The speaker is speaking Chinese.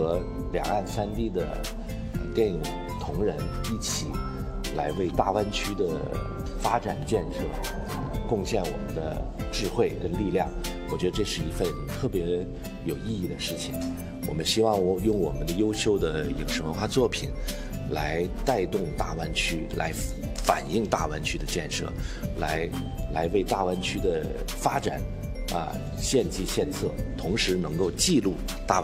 两岸三地的电影同仁一起来为大湾区的发展建设贡献我们的智慧跟力量，我觉得这是一份特别有意义的事情。我们希望我用我们的优秀的影视文化作品来带动大湾区来。反映大湾区的建设，来来为大湾区的发展啊献计献策，同时能够记录大